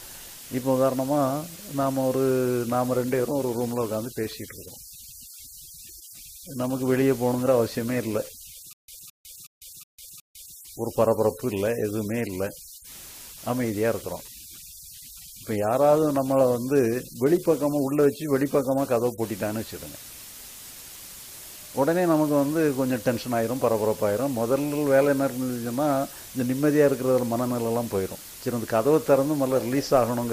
இப்போ உதாரணமாக நாம் ஒரு நாம் ரெண்டு பேரும் ஒரு ரூமில் உட்காந்து பேசிகிட்டு இருக்கிறோம் நமக்கு வெளியே போகணுங்கிற அவசியமே இல்லை ஒரு பரபரப்பு இல்லை எதுவுமே இல்லை அமைதியாக இருக்கிறோம் இப்போ யாராவது நம்மளை வந்து வெளிப்பக்கமாக உள்ளே வச்சு வெளிப்பக்கமாக கதவை போட்டிட்டான்னு வச்சுடுங்க உடனே நமக்கு வந்து கொஞ்சம் டென்ஷன் ஆயிரும் பரபரப்பாயிரும் முதல்ல வேலை என்ன இருந்துச்சுன்னா இந்த நிம்மதியாக இருக்கிற மனநிலெல்லாம் போயிடும் சரி அந்த கதவை திறந்து முதல்ல ரிலீஸ் ஆகணுங்கிற